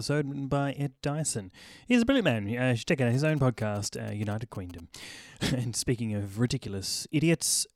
episode written by Ed Dyson. He's a brilliant man. Uh, you should check out his own podcast, uh, United Queendom. and speaking of ridiculous idiots,